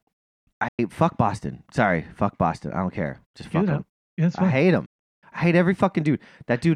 I hate fuck Boston. Sorry, fuck Boston. I don't care. Just fuck them. Yeah, I hate them. I hate every fucking dude. That dude